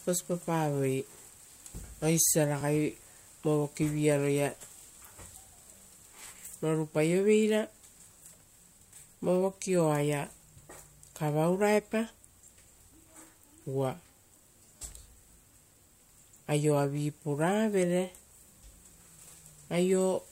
siposipopavoi, oisio osia ragai vovoki-viaroia rorupaioveira vovokio oaia kavauraepa. Uva aioavi puravere, aio